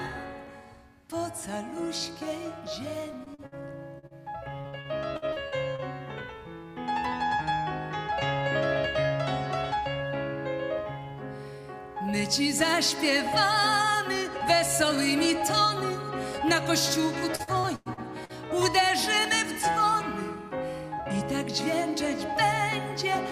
po caluśkiej ziemi. My ci zaśpiewamy wesołymi tony na kościółku twoim. Uderzymy w dzwony i tak dźwięczeć będzie